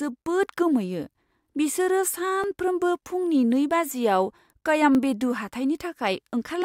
जोबोद गोमोयो, बिसोरो सानफ्रोमबो फुंनि नै बाजियाव कयाम्बेदु हाथाइनि थाखाय